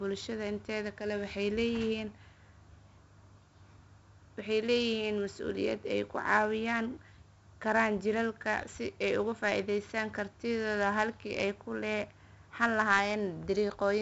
bulshada inteda kale waxay leyixiin masuliyad ay kucawiyaan jilalka si ay ogufaidestaan kartitoda halki ay hallahayen darego